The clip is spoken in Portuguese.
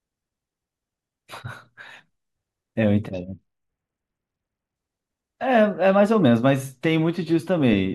É, Eu entendo. É, é mais ou menos, mas tem muito disso também.